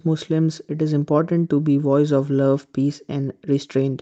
Muslims IT is important to be voice of love peace and restraint